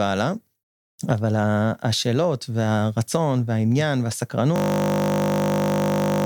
והלאה, אבל השאלות והרצון והעניין והסקרנות